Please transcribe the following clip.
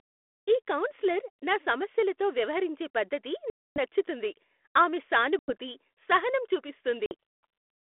ఈ కౌన్సిలర్ నా సమస్యలతో వ్యవహరించే పద్ధతి నచ్చుతుంది. ఆమె సానుభూతి, సహనం చూపిస్తుంది.